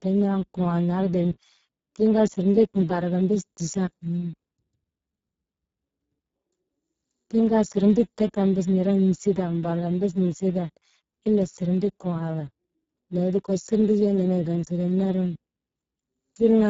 tek naran kuŋaal nartee ti, tiŋ kaa« hesitation» sirndik tek kan bes n̰erek nisii tan, mbar kan bes nisiitan ile kuŋaal kan neeti kok sirndijee nenee gaŋ siren naran kilŋaa